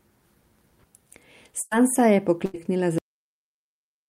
Sansa je pokleknila